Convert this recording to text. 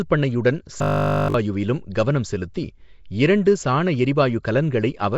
பால்பண்ணையுடன் சாணஎரிவாயுவிலும் கவனம் செலுத்தி, இரண்டு சாண எரிவாயு கலன்களை அவர்